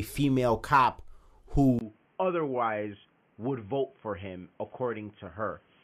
female cop who otherwise would vote for him, according to her.